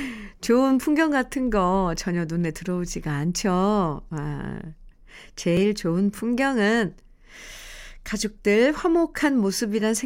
좋은 풍경 같은 거 전혀 눈에 들어오지가 않죠. 아, 제일 좋은 풍경은 가족들 화목한 모습이란